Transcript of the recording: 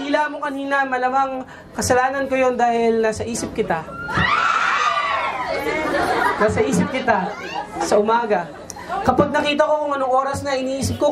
dila mo kanina, malamang kasalanan ko yon dahil nasa isip kita. Nasa isip kita sa umaga. Kapag nakita ko kung anong oras na, iniisip ko